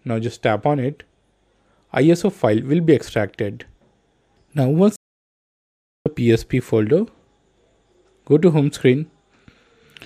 Now just tap on it. ISO file will be extracted. Now once PSP folder, go to home screen